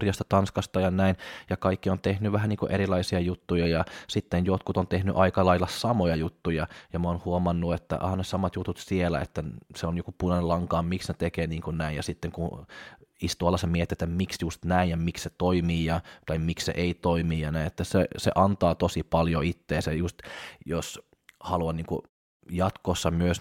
Norjasta, Tanskasta ja näin, ja kaikki on tehnyt vähän niin kuin erilaisia juttuja, ja sitten jotkut on tehnyt aika lailla samoja juttuja, ja mä oon huomannut, että aha ne samat jutut siellä, että se on joku punainen lanka, miksi ne tekee niin kuin näin, ja sitten kun istuu alas ja miettii, että miksi just näin ja miksi se toimii ja, tai miksi se ei toimi ja näin, että se, se antaa tosi paljon itteensä just, jos haluan niin kuin jatkossa myös